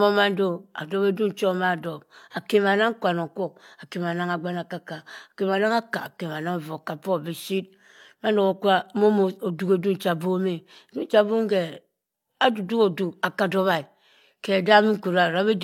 mando o?Adobha edung cho maa adob. Akema anang kwanong kwo, akema anang agba naka ka, akema anang aka, akama anang vokah por bishit. mando wo kwo mono dugha edung cha bom e. edung cha bom khe adudu oduk, aka dobha e. khe dami nkure e. Arabhe